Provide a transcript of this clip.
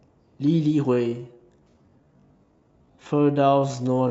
Lee Li Hui Firdaus